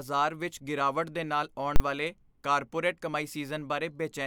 ਬਾਜ਼ਾਰ ਵਿੱਚ ਗਿਰਾਵਟ ਦੇ ਨਾਲ ਆਉਣ ਵਾਲੇ ਕਾਰਪੋਰੇਟ ਕਮਾਈ ਸੀਜ਼ਨ ਬਾਰੇ ਬੇਚੈਨੀ